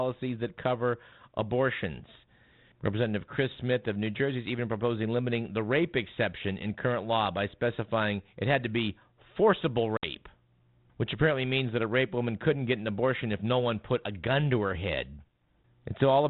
policies that cover abortions. Representative Chris Smith of New Jersey is even proposing limiting the rape exception in current law by specifying it had to be forcible rape, which apparently means that a rape woman couldn't get an abortion if no one put a gun to her head. It's all a